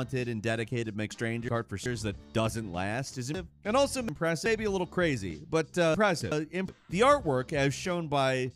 and dedicated make art for strangers that doesn't last is impressive and also maybe maybe a little crazy, but uh, impressive. The artwork, as shown by